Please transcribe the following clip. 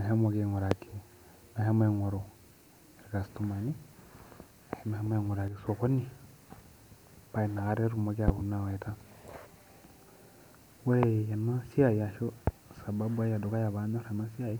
meshomoki aing'uraki meshomo aing'oru irkastomani ashu meshomo aing'uraki sokoni paa inakata etumoki aetu awaita wore ena siai arashu sababu ai edukuya paanyorr ena siai